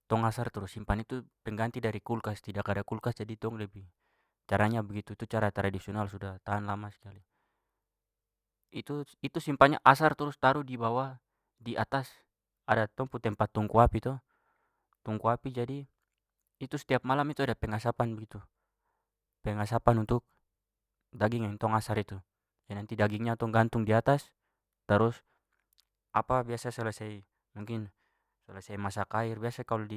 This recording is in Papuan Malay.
tong asar terus simpan itu pengganti kulkas. Tidak kulkas jadi tong lebih caranya begitu. Itu cara tradisional sudah. Tahan lama sekali. Itu- itu simpannya, asar, terus ditaruh di bawah. Di atas ada tong pu tempat tungku api to- tungku api jadi itu setiap malam itu ada pengasapan begitu, pengasapan untuk daging yang tong asar itu. Jadi nanti dagingnya tong gantung diatas terus biasa selesai mungkin selesai masak air, biasa kalau